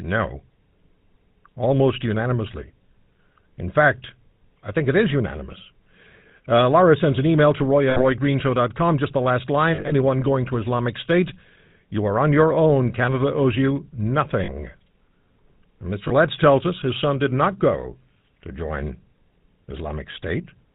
No. Almost unanimously. In fact, I think it is unanimous. Uh, Lara sends an email to roy roygreenshow.com, just the last line. Anyone going to Islamic State, you are on your own. Canada owes you nothing. And Mr. Letts tells us his son did not go to join Islamic State,